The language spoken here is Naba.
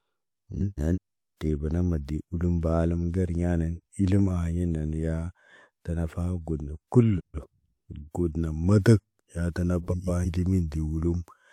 Naan tebo nama de ulumbalem geri yanan. Iləma hayen end ya, tə nafa got kulu. Dub got na matak, ya tə nabaɲ idinim dewulum.